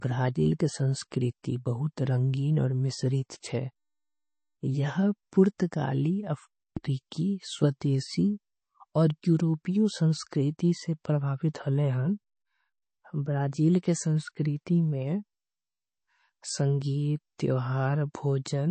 ब्राजील के संस्कृति बहुत रंगीन और मिश्रित छे। यहां पुर्तगाली अफ्रीकी स्वदेशी यूरोपीय से प्रभावित। होई छे ब्राजील के संस्कृती में संगीत त्यौहार भोजन।